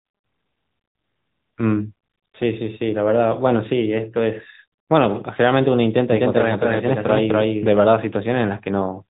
Mm, Sí, sí, sí, la verdad. Bueno, sí, esto es... Bueno, generalmente uno intenta encontrar las explicaciones, pero hay de verdad situaciones en las que no,